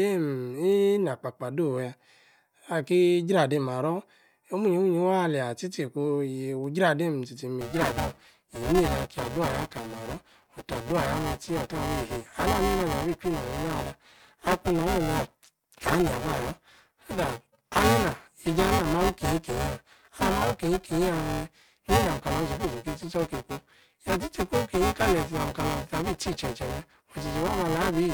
blei-yehm, aki-jra-di-maror, omu-nyi-mu-nyi wah-akyi-ah-tchi-tchor iku, wu-jra-dim, ahm tchii-maror, eyi-tah dun aya-mehn tchiii, otah-dun aya-meh tchi atah-nei-eheii, ana-nei-na ma-bi chwu-nor-meh nah akun-na-meh-meh yah kana-neyi-ah bah-ayor? so-that aleina, yei-tchi deina-mawu-kinyi-kinyi yaah, ala-ma wui-ki-nyi ki-nyi ya-meh-meh, ni nam-kalor e-suppose ki-tchi tchor ki-ku? ya-tchi-tchor iku-mkiyi kale-eyi tchi-tchi kalor tchi-tchi ah-tchi-tchor iku abi tchi i-tche-tche meh or-ochiptchi wabalor-abi